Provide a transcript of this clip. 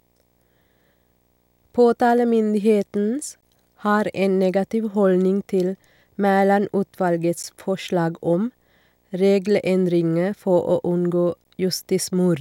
Påtalemyndigheten har en negativ holdning til Mæland-utvalgets forslag om regelendringer for å unngå justismord.